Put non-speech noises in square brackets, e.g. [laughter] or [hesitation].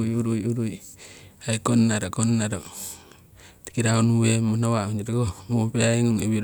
urui [hesitation] tiki raunu wemmo nawa' ongyori koh mopiyai namah iwiro